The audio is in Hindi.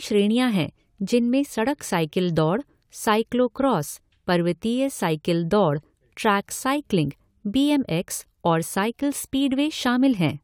श्रेणियाँ हैं जिनमें सड़क साइकिल दौड़, साइक्लो क्रॉस, पर्वतीय साइकिल दौड़, track cycling, B M X और साइकिल स्पीडवे शामिल हैं।